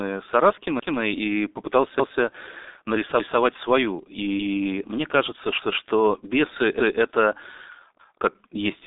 Сараскина и попытался нарисовать свою. И мне кажется, что бесы – это, как есть